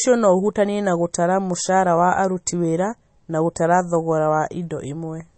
ũcio no ũhutanie na gũtara mũcara wa aruti wĩra na gũtara thogora wa indo imwe.